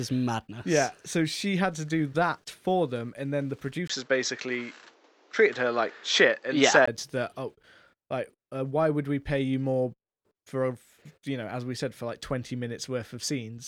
is madness. Yeah. So she had to do that for them and then the producers basically treated her like shit and yeah. said that oh like uh, why would we pay you more for you know as we said for like 20 minutes worth of scenes